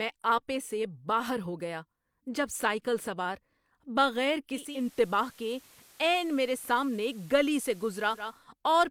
میں آپے سے باہر ہو گیا جب سائیکل سوار بغیر کسی انتباہ کے عین میرے سامنے گلی سے گزرا اور